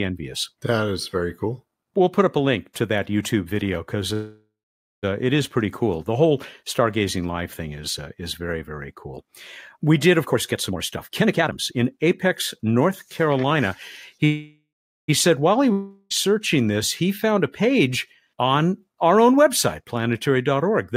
envious. That is very cool we'll put up a link to that YouTube video because uh, it is pretty cool. The whole stargazing live thing is uh, is very very cool. We did, of course, get some more stuff. Ken McAdams in Apex, North Carolina, he said while he researching this, he found a page on our own website, planetary.org,